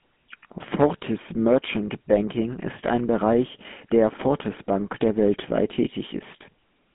Fortis Merchant Banking ist ein Bereich der Fortis Bank, der weltweit tätig ist.